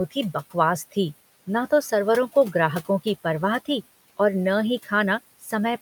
ही बकवास थी। न तो सर्वरों को ग्राहकों की परवाह थी और न ही खाना समय